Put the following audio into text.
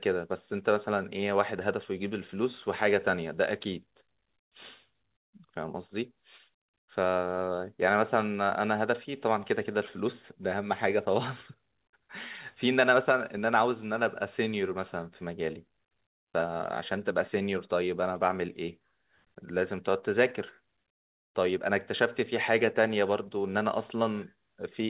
كده بس انت مثلا ايه واحد هدفه يجيب الفلوس وحاجه تانية ده اكيد فاهم قصدي ف يعني مثلا انا هدفي طبعا كده كده الفلوس ده اهم حاجه طبعا في ان انا مثلا ان انا عاوز ان انا ابقى سينيور مثلا في مجالي فعشان تبقى سينيور طيب انا بعمل ايه لازم تقعد تذاكر طيب انا اكتشفت في حاجه تانية برضو ان انا اصلا في